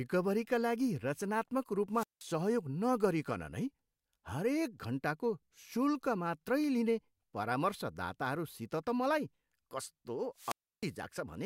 रिकभरीका लागि रचनात्मक रूपमा सहयोग नगरीकन नै हरेक घन्टाको शूल्क मात्रै लिने परामर्शदाताहरूसित त मलाई कस्तो जाग्छ भने